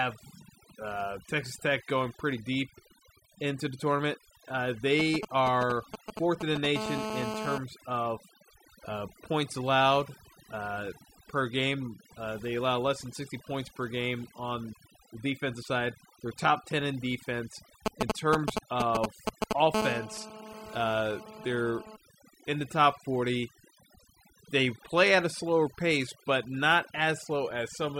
have uh, Texas Tech going pretty deep into the tournament. Uh, they are fourth in the nation in terms of uh, points allowed uh, per game. they allow less than 60 points per game on the defensive side. They're top 10 in defense. In terms of offense. Uh, they're in the top 40. They play at a slower pace, but not as slow as some